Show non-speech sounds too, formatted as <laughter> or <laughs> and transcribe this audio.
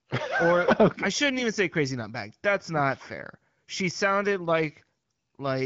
Or <laughs> okay. I shouldn't even say crazy nutbag. That's not fair. She sounded like like